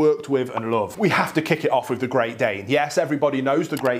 worked with and love? We have to kick it off with the Great Dane. Yes, everybody knows the Great